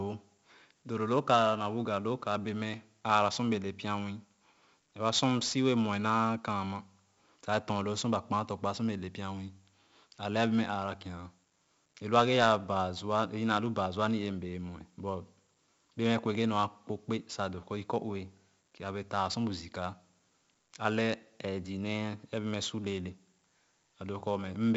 doodo lo ka na wuga lo ka bee me aara su m bee le pya nwii ere ba sor msi wee mue na kaama sa ye torn loo sor mbee le pya nwii ake abee me aara kii ee lua ge yaa baa zua ee inaa lu baa zua a ni ee mbee ye mue but bee me kue ghe nɔɔ-akpo pèè sa doo kor ikor-ue gere abee taah sor bu zii ka eeh zii nee ee a bee me sor leele a doo, kor me